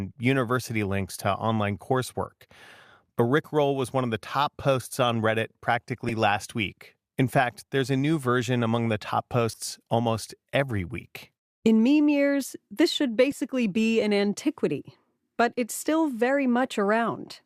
university links to online coursework. but rickroll was one of the top posts on Reddit practically last week. In fact, there's a new version among the top posts almost every week. In meme years, this should basically be an antiquity, but it's still very much around.